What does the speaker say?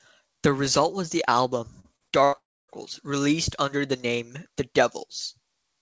The result was the album "Dark Circles," released under the name The Devils.